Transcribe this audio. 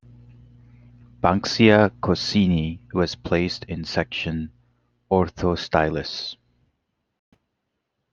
"Banksia coccinea" was placed in section "Orthostylis".